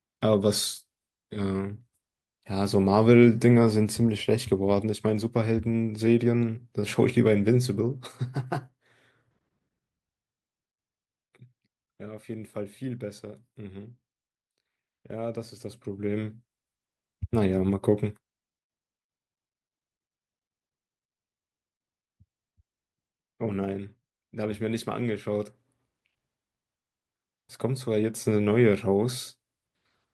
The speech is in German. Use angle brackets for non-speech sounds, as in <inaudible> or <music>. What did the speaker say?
Aber was. Ja, ja so Marvel-Dinger sind ziemlich schlecht geworden. Ich meine, Superhelden-Serien, das schaue ich lieber Invincible. <laughs> Ja, auf jeden Fall viel besser. Mhm. Ja, das ist das Problem. Naja, mal gucken. Oh nein, da habe ich mir nicht mal angeschaut. Es kommt sogar jetzt eine neue raus.